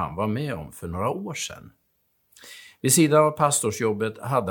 han var med om för några år sedan. Vid sidan av pastorsjobbet hade